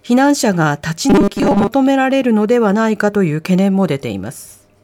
避難者が立ち退きを求められるのではないかという懸念も出ています